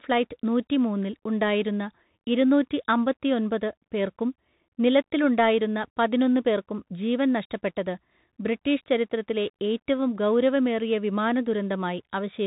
flight നൂറ്റിമൂന്നിൽ ഉണ്ടായിരുന്ന ഇരുന്നൂറ്റി അമ്പത്തിയൊൻപത് പേർക്കും നിലത്തിലുണ്ടായിരുന്ന പതിനൊന്ന് പേർക്കും ജീവൻ നഷ്ടപ്പെട്ടത് ബ്രിട്ടീഷ് ചരിത്രത്തിലെ ഏറ്റവും ഗൗരവമേറിയ വിമാന ദുരന്തമായി